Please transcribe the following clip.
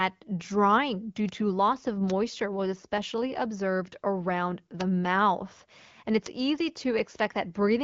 that drying due to loss of moisture was especially observed around the mouth. And it's easy to expect that breathing